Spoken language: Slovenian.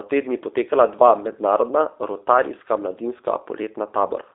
te dni potekala dva mednarodna rotarijska mladinska poletna tabora.